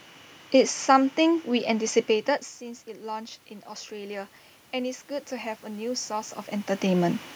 it's something we anticipated since IT launched in Australia and it's good to have A new source of entertainment